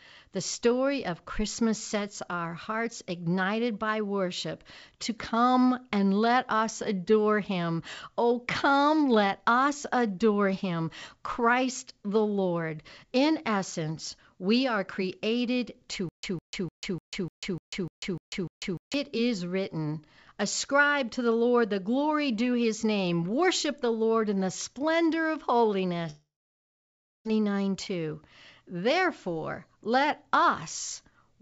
The story of Christmas sets our hearts ignited by worship to come and let us adore him. Oh, come, let us adore him, Christ the Lord. In essence, we are created to it is written, Ascribe to the Lord the glory due his name. Worship the Lord in the splendor of holiness. 29 2. Therefore, let us